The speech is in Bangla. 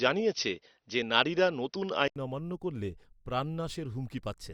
জানিয়েছে যে নারীরা নতুন আইন অমান্য করলে প্রাণনাশের হুমকি পাচ্ছেন।